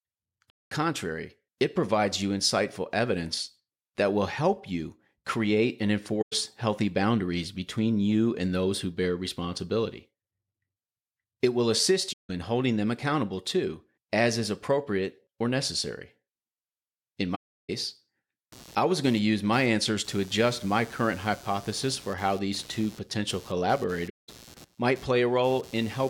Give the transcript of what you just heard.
contrary, it provides you insightful evidence that will help you create and enforce healthy boundaries between you and those who bear responsibility. It will assist in holding them accountable too, as is appropriate or necessary. In my case, I was going to use my answers to adjust my current hypothesis for how these two potential collaborators might play a role in